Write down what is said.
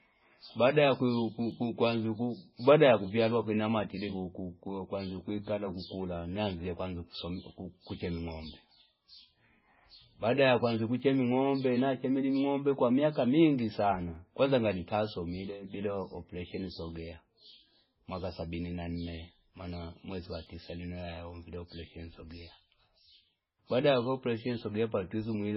Baada ya kuku namatile kuku kwanze kuletana kukulani nazie kwanza kuso- kucheni ng'ombe, baada ya kuanza kucheni ng'ombe nachemeni ng'ombe kwa miaka mingi sana kwanza kanitasomile vilee opresheni sogea mwaka sabini na nne, mana mwezi wa tisa ninae operesheni sogea baada yo operesheni sogea patizu mwila